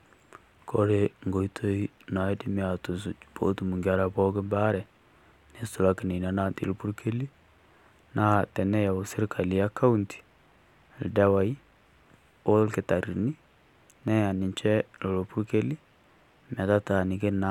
Kore nkotoi naadimi atusuuj peyie etum inkerra pookin ebaare neisulaki nenia natii irpukeli naa teneyau sirkali e kauntii ldawai o ilkitarini niea ninchee olo irpukeli metataniki